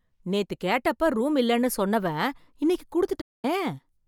நேத்து கேட்டப்ப ரூம் இல்லன்னு சொன்னவன் இன்னைக்கு குடுத்துட்டானே